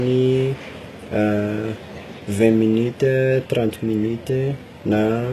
vingt minute trente minute na